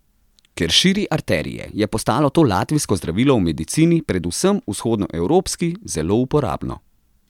Ker širi arterije, je postalo to latvijsko zdravilo v medicini, predvsem vzhodnoevropski, zelo uporabno ...